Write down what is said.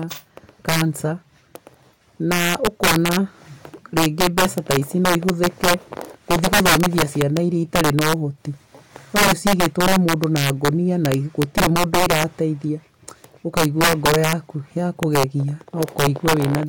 cancer, na ũkona rĩngĩ mbeca ta ici no ihũthĩke gũthi gũthomithia ciana iria itarĩ na ũhoti. No rĩu ciigĩtwo nĩ mũndũ na ngonia na gũtirĩ mũndũ irateithia, ũkaigua ngoro yaku yakũgegia na ũkaigua wĩ na